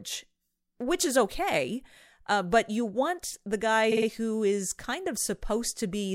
which is okay. Uh, but you want the guy who is kind of supposed to be